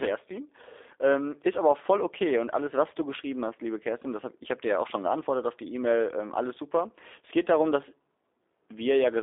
Kerstin. Ja. Ähm, ist aber auch voll okay und alles, was du geschrieben hast, liebe Kerstin, das hab, ich habe dir ja auch schon geantwortet auf die E-Mail, ähm, alles super. Es geht darum, dass wir ja gesagt